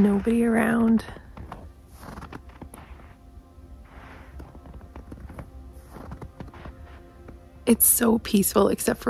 nobody around. It's so peaceful except for